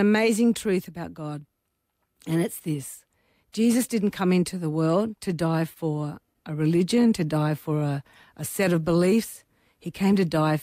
amazing truth about God, and it's this Jesus didn't come into the world to die for a religion, to die for a, a set of beliefs. He came to die